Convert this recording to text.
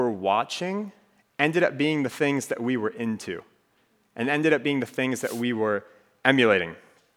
watching ended up being the things that we were into and ended up being the things that we were emulating.